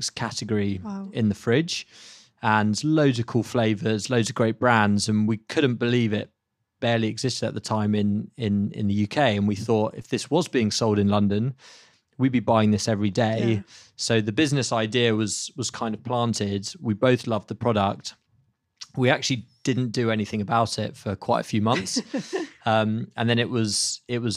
category wow. in the fridge and loads of cool flavors, loads of great brands. And we couldn't believe it barely existed at the time in, in, in the UK. And we thought if this was being sold in London, we'd be buying this every day. Yeah. So the business idea was was kind of planted. We both loved the product. We actually didn't do anything about it for quite a few months. um, and then it was it was